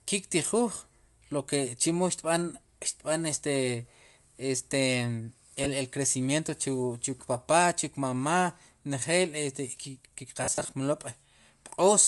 ki' ktijuuj loke chemo xtb'a, xtb'an este, este el, el crecimiento chu chu kpapá, chu kmamá njel ki kqasaj mlob' pq'oos